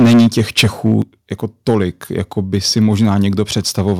není těch Čechů jako tolik, jako by si možná někdo představoval.